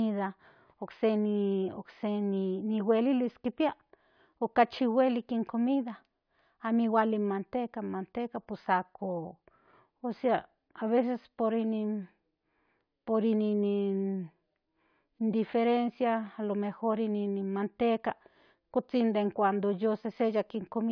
okse ni hueliliskipia okachi huelik in comida amo igual in manteca in manteca pues ako ósea aveces por in differncia alo mejor in manteca kuzhin kuak yu seseya in comida